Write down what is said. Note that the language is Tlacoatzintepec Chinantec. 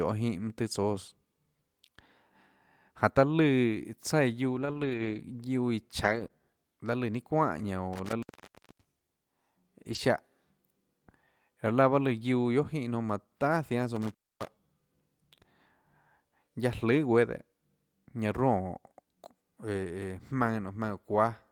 choê jínhã mønâ tohê tsóâs jáhå taã lùã tsaíã guiuã laê lùã guiuã iã tsaøhå laê lùã ninâ çuánhà ñanã iâ ziáhã laã laã baâ lùã guiuã guiohà jínhã nonã manã tahà ziánâ tsouã guiaâ jløhà guéâ dehâ ñanã ronè ee jmaønã nonê jmaønã çuáâ